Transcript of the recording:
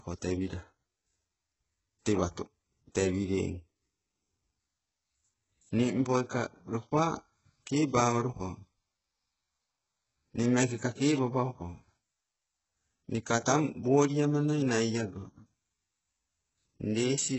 tee wila tewato tee wileng. Nimpoi ka lep kebawaluko, nimmeke ka kebabaluko, nika tang woli amanai nai ago. Nii lesilo